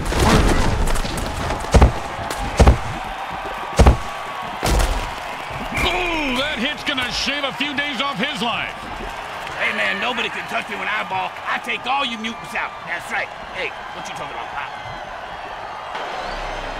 shave a few days off his life. Hey, man, nobody can touch me when I ball. I take all you mutants out. That's right. Hey, what you talking about, Pop?